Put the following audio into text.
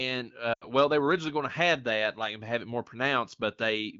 and uh, well, they were originally going to have that, like have it more pronounced, but they